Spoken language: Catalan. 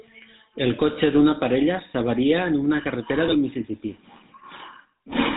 El cotxe d'una parella s'avaria en una carretera del Mississipí.